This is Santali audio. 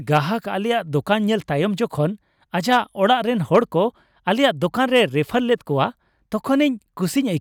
ᱜᱟᱦᱟᱠ ᱟᱞᱮᱭᱟᱜ ᱫᱳᱠᱟᱱ ᱧᱮᱞ ᱛᱟᱭᱚᱢ ᱡᱚᱠᱷᱚᱱ ᱟᱡᱟᱜ ᱚᱲᱟᱜ ᱨᱮᱱ ᱦᱚᱲ ᱠᱚ ᱟᱞᱮᱭᱟᱜ ᱫᱳᱠᱟᱱ ᱨᱮᱭ ᱨᱮᱯᱷᱟᱨ ᱞᱮᱫ ᱠᱚᱣᱟ ᱛᱚᱠᱷᱚᱱ ᱤᱧ ᱠᱤᱩᱥᱤᱧ